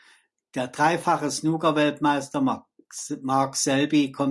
Der dreifache Snooker Weltmeister Mark Selby kommt